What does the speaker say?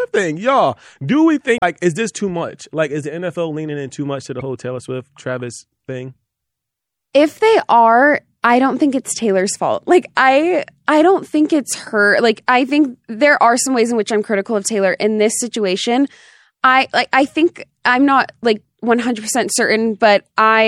Swift thing. Y'all, do we think is this too much? Like is the NFL leaning in too much to the whole Taylor Swift Travis thing? If they are, I don't think it's Taylor's fault. Like I I don't think it's her. Like I think there are some ways in which I'm critical of Taylor in this situation. I like I think I'm not like 100% certain, but I